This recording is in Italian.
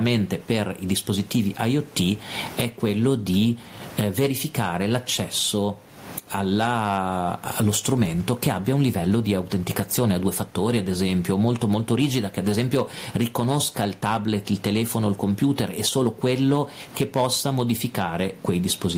certamente per i dispositivi IoT è quello di eh, verificare l'accesso alla, allo strumento che abbia un livello di autenticazione a due fattori, ad esempio, molto molto rigida, che ad esempio riconosca il tablet, il telefono, il computer e solo quello che possa modificare quei dispositivi.